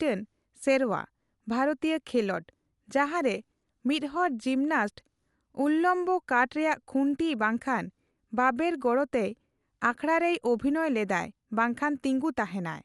ᱢᱤᱫᱴᱟᱝ ᱥᱮᱨᱣᱟ ᱵᱷᱟᱨᱚᱛᱤᱭᱟᱹ ᱠᱷᱮᱞᱳᱰ, ᱡᱟᱸᱦᱟᱨᱮ ᱢᱤᱫᱦᱚᱲ ᱡᱤᱢᱱᱟᱥᱴᱚ ᱩᱞᱞᱚᱢᱵᱚ ᱠᱟᱴᱷ ᱨᱮᱭᱟᱜ ᱠᱷᱩᱱᱴᱤ ᱵᱟᱝᱠᱷᱟᱱ ᱵᱟᱵᱮᱨ ᱜᱚᱲᱚᱛᱮ ᱟᱠᱷᱲᱟᱨᱮᱭ ᱚᱵᱷᱤᱱᱚᱭ ᱞᱮᱫᱟᱭ ᱵᱟᱝᱠᱷᱟᱱ ᱛᱤᱸᱜᱩ ᱛᱟᱦᱮᱸᱱᱟᱭ